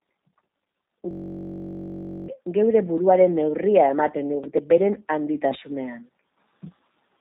geure buruaren neurria ematen digute beren handitasunean.